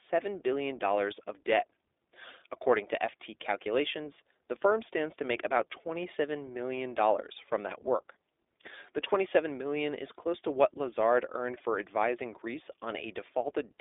$7 billion of debt. According to FT calculations, the firm stands to make about $27 million from that work. The 27 million is close to what Lazard earned for advising Greece on a defaulted